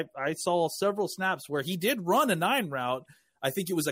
I saw several snaps where he did run a nine route. I think it was a